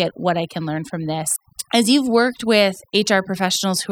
at what I can learn from this. As you've worked with HR professionals who are